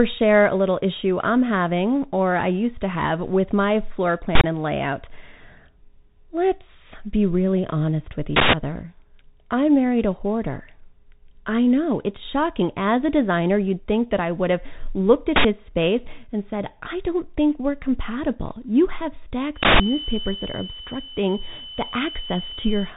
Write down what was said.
overshare a little issue I'm having or I used to have with my floor plan and layout. Let's be really honest with each other. I married a hoarder. I know it's shocking. As a designer, you'd think that I would have looked at his space and said, I don't think we're compatible. You have stacks of newspapers that are obstructing the access to your